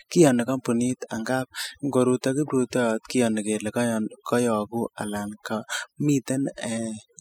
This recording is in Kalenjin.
kiyani kampunit angap ngoruto kiprutoiyot kiyani kele koyoku alan komiten